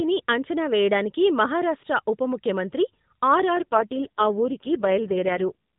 అంచనా వేయడానికి మహారాష్ట్ర ఉప ముఖ్యమంత్రి ఆర్ ఆర్ పాటిల్ ఆ ఊరికి బయలుదేరారు.